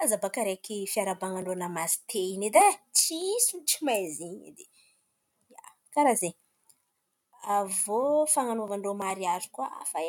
fiarahaban-drô namaste in̈y edy ai. Tsisy olo tsy mahay zin̈y edy; ia, karà ze. Avô fan̈anovanan-drô mariazy koa hafa